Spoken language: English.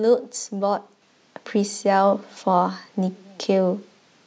Luz bought Pretzel for Nikhil